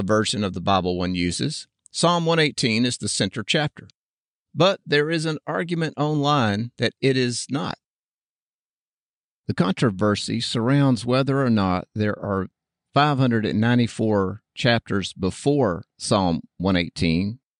version of the Bible one uses, Psalm 118 is the center chapter. But there is an argument online that it is not. The controversy surrounds whether or not there are 594 chapters before Psalm 118